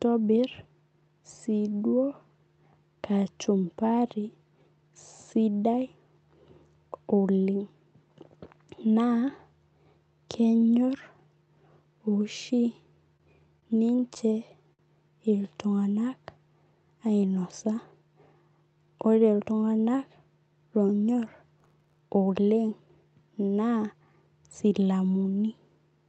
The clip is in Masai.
kitobir si duo kachumbari sidai oleng na kenyor oleng ltunganak ainosa ore ltunganak onyor oleng na silamuni.